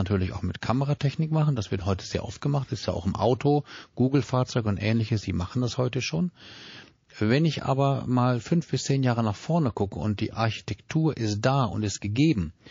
natürlich auch mit Kameratechnik machen. Das wird heute sehr oft gemacht. Ist ja auch im Auto, Google-Fahrzeug und ähnliches. Sie machen das heute schon. Wenn ich aber mal fünf bis zehn Jahre nach vorne gucke und die Architektur ist da und ist gegeben,